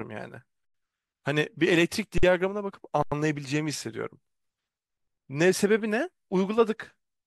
yani. Hani bir elektrik diyagramına bakıp anlayabileceğimi hissediyorum. Ne sebebi ne? Uyguladık.